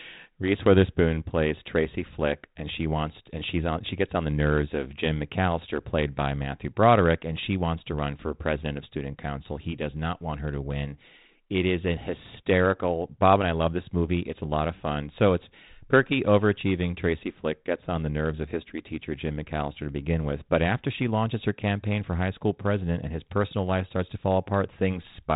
Reese Witherspoon plays Tracy Flick, and she wants and she's on she gets on the nerves of Jim McAllister, played by Matthew Broderick, and she wants to run for president of student council. He does not want her to win. It is a hysterical. Bob and I love this movie. It's a lot of fun. So it's perky, overachieving Tracy Flick gets on the nerves of history teacher Jim McAllister to begin with. But after she launches her campaign for high school president and his personal life starts to fall apart, things spiral